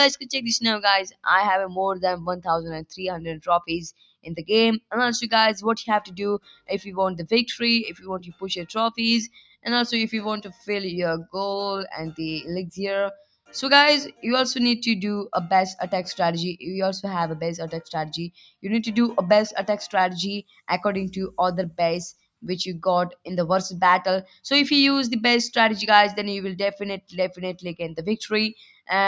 guys could check this now guys I have more than 1300 trophies in the game and also guys what you have to do if you want the victory if you want to push your trophies and also if you want to fill your goal and the elixir so guys you also need to do a best attack strategy you also have a base attack strategy you need to do a best attack strategy according to other base which you got in the versus battle so if you use the best strategy guys then you will definitely definitely get the victory